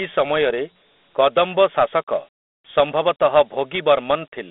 ସମୟରେ କଦମ୍ବ ଶାସକ ସମ୍ଭବତଃ ଭୋଗିବର୍ମନ ଥିଲେ